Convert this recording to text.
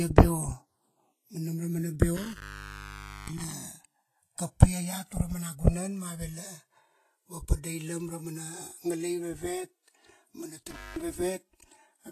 beo. Ma nam ra mana beo, kapia iat urama nagunan ma ave la vapadailam ra umana ngalai vevet mana vevet